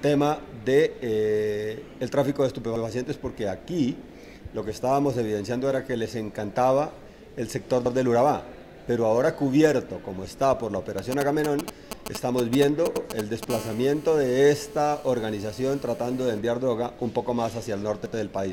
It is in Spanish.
tema de eh, tráfico de estupefacientes, porque aquí lo que estábamos evidenciando era que les encantaba el sector del Urabá, pero ahora cubierto, como está por la operación Agamenón, estamos viendo el desplazamiento de esta organización tratando de enviar droga un poco más hacia el norte del país.